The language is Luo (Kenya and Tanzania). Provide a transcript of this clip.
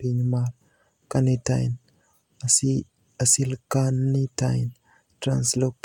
mapiny mar carnitine acylcarnitine translocase?